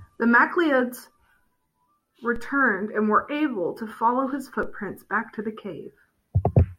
The MacLeods returned and were able to follow his footprints back to the cave.